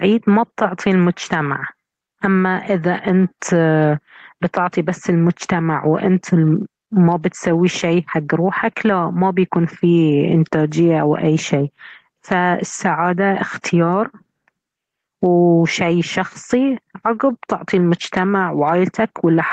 ما بتعطي المجتمع أما إذا أنت بتعطي بس المجتمع وأنت ما بتسوي شي حق روحك لا ما بيكون فيه إنتاجية أو أي شي فالسعادة اختيار وشي شخصي عقب بتعطي المجتمع وعايلتك والي